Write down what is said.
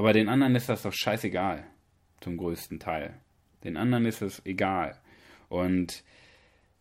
Aber den anderen ist das doch scheißegal, zum größten Teil. Den anderen ist es egal. Und